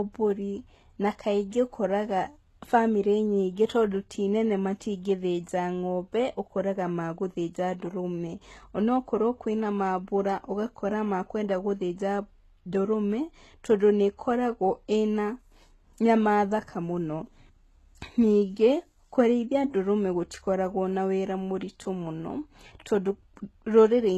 mbũri. Na kaingĩ ũkoraga bamĩrĩ nyingĩ tondũ ti nene matingĩthĩnja ng'ombe, ũkoraga magũthĩnja ndũrũme. Onokorwo kwĩna maambura, ũgakora makwenda gũthĩnja ndũrũme, tondũ nĩ ĩkoragwo ĩna nyama thaka mũno. Ningĩ, kũrĩithia ndũrũme gũtikoragwo na wĩra mũritũ mũno, tondũ rũrĩrĩ-inĩ